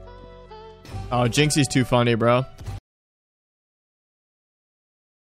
Oh, Jinxie's too funny, bro.